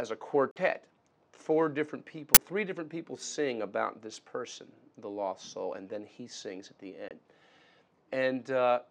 as a quartet. Four different people, three different people sing about this person, the lost soul, and then he sings at the end. And uh,